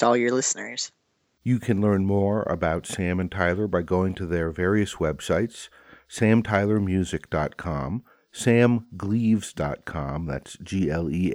to all your listeners. You can learn more about Sam and Tyler by going to their various websites samtylermusic.com, samgleaves.com, that's G L E